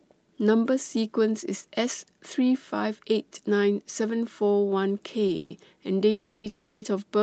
Number sequence IS S three five eight nine seven four one K and Date of